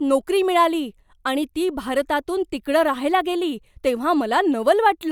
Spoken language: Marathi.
नोकरी मिळाली आणि ती भारतातून तिकडं राहायला गेली तेव्हा मला नवल वाटलं.